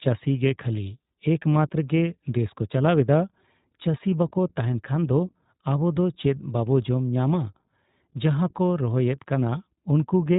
ᱪᱟᱹᱥᱤ ᱜᱮ ᱠᱷᱟᱞᱤ , ᱮᱠᱢᱟᱛᱨᱚ ᱜᱮ ᱫᱮᱥ ᱠᱚ ᱪᱟᱞᱟᱣᱮᱫᱟ ᱾ ᱪᱟᱹᱭ ᱵᱟᱠᱚ ᱛᱟᱸᱦᱮᱱ ᱠᱷᱟᱱ ᱫᱚ ᱟᱵᱚ ᱫᱚ ᱪᱮᱫ ᱵᱟᱵᱚ ᱡᱚᱢ ᱧᱟᱢᱼᱟ ᱡᱟᱸᱦᱟᱭ ᱠᱚ ᱨᱚᱦᱚᱭ ᱮᱫ ᱠᱟᱱᱟ ᱩᱱᱠᱩ ᱜᱮ